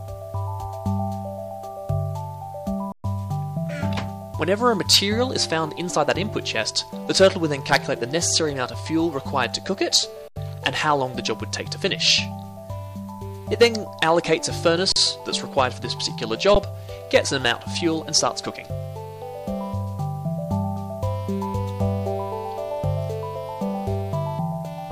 Whenever a material is found inside that input chest, the turtle will then calculate the necessary amount of fuel required to cook it, and how long the job would take to finish. It then allocates a furnace that's required for this particular job, gets an amount of fuel, and starts cooking.